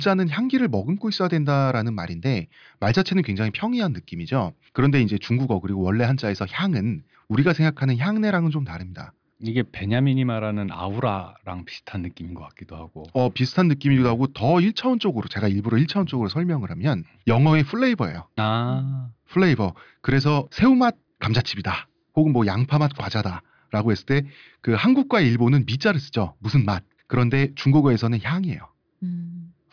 문자는 향기를 머금고 있어야 된다라는 말인데 말 자체는 굉장히 평이한 느낌이죠. 그런데 이제 중국어 그리고 원래 한자에서 향은 우리가 생각하는 향내랑은 좀 다릅니다. 이게 베냐민이 말하는 아우라랑 비슷한 느낌인 것 같기도 하고. 어, 비슷한 느낌이기도 하고 더1차원적으로 제가 일부러 1차원적으로 설명을 하면 영어의 플레이버예요. 아. 플레이버. 그래서 새우맛 감자칩이다. 혹은 뭐 양파맛 과자다. 라고 했을 때 그 한국과 일본은 미자를 쓰죠. 무슨 맛. 그런데 중국어에서는 향이에요.